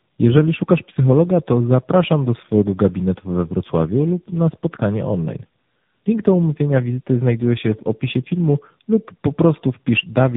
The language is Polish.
Jeżeli szukasz psychologa, to zapraszam do swojego gabinetu we Wrocławiu lub na spotkanie online. Link do umówienia wizyty znajduje się w opisie filmu lub po prostu wpisz Dawid